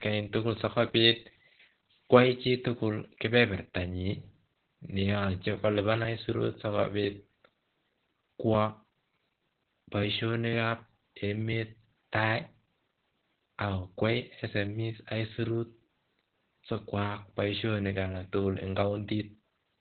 etkantugul sikobit koyoe chitugul kebebertanyi neyoche kolipan aisirut sikobit kwo boisionik kab emet tai aK koyai smes aisirut sikoyaak boisionik alaktugul en kaontit